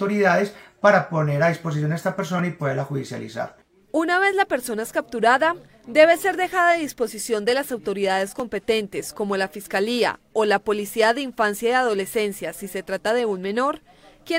autoridades para poner a disposición a esta persona y poderla judicializar. Una vez la persona es capturada, debe ser dejada a disposición de las autoridades competentes, como la Fiscalía o la Policía de Infancia y Adolescencia, si se trata de un menor,